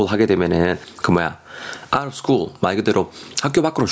하게 되면은 그 뭐야 out of school 말 그대로 학교 밖으로